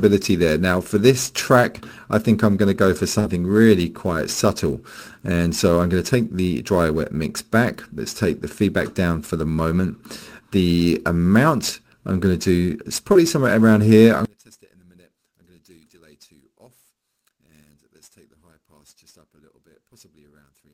possibility there. Now for this track, I think I'm going to go for something really quite subtle. And so I'm going two take the dry wet mix back. Let's take the feedback down for the moment. The amount I'm going to do, it's probably somewhere around here. I'm going to test it in a minute. I'm going to do delay to off. And let's take the high pass just up a little bit, possibly around 300